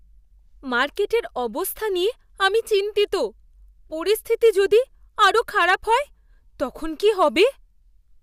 মার্কেটের অবস্থা নিয়ে আমি চিন্তিত। পরিস্থিতি যদি আরও খারাপ হয়, তখন কী হবে?